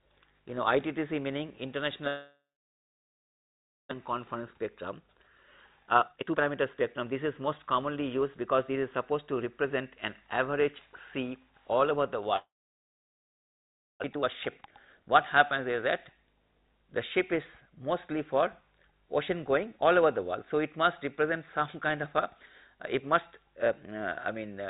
You know ITTC meaning International tank conference spectrum, uh, a two parameter spectrum. This is most commonly used because this is supposed to represent an average sea all over the world. do a ship, what happens is that the ship is mostly for ocean going all over the world. So, it must represent some kind of a, uh, it must uh, uh, I mean uh,